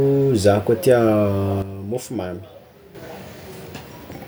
zah koa tià môfo mamy.